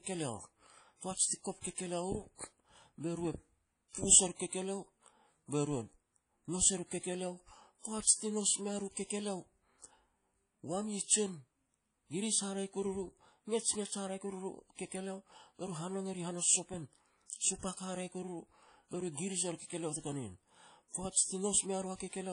kekeleor. Poaj ti kop kekeleo u ru, be ru e pus er u kekeleo, be ru e nous er u kekeleo. Poaj ti nous mea ru u kekeleo, u wami jen, giris haraeh koru e ru, ngets ngets haraeh koru e ru a kekeleo be ru hanong e ria han a sosopen, supak haraeh koru e ru, be ru giris er a kekeleo te ka na ian. Poaj ti nous mea ru a kekeleo